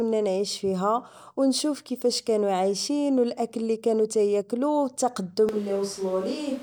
نعيش فيها ونشوف كيفاش كانوا عايشين والاكل اللي كانوا تياكلو والتقدم اللي وصلوا ليه.